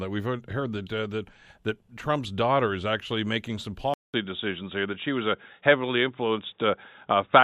that we've heard that uh, that that Trump's daughter is actually making some policy decisions here. That she was a heavily influenced uh, uh,